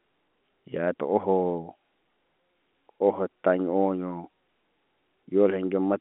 Ya tu oho. Oho taɲ oɲõ. Yoloɲ ge matak